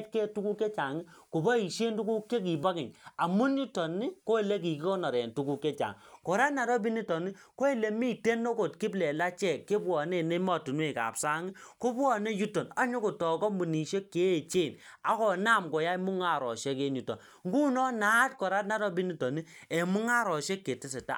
kopoishen tuguk chekipo keny amunyuton ii ko ele kikonoren tuguk chechang kora nairobi initok ii koelemiten kiplelachek chebwone en emotinwek ab sang ii kobwone yuton ak nyokotoo kompunishek cheeechen akonam koyai mung'aroshek en yuton ngunon naat kora nairobi initoni en mung'aroshek chetesetaa